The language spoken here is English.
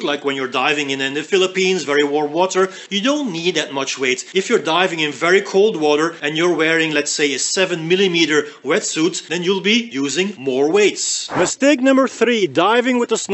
like when you're diving in, in the Philippines, very warm water, you don't need that much weight. If you're diving in very cold water and you're wearing, let's say, a 7 millimeter wetsuit, then you'll be using more weights. Mistake number three, diving with a